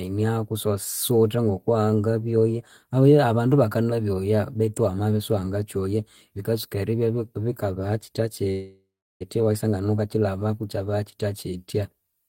bikayiniayiniaku, so siwuwithe ngokuwanga byoya. Aliwe abandu bakana byowaya betu wamabya isiwangakyoya bikatsuka eribya bikabeha kyityakyitya iwayisangana wukakyilhabaku ikyabeha kyityakyitya.